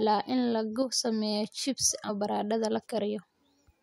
in lagu sameeyo chips baradhada la kariyo.